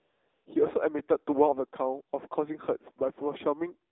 he also admitted to one of the count of causing hurt by